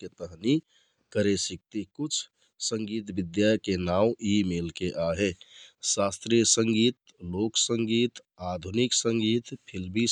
तहनि करेसिकति । कुछ संगित बिद्याके नाउँ यि मेलके आहे । सास्त्रिय संगित, लोक संगित, आधुनिक संगित, फिल्मि